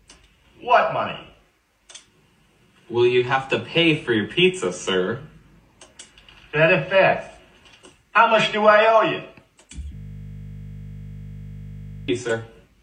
What money? Will you have to pay for your pizza, sir? That effect. How much do I owe you? eighty, sir.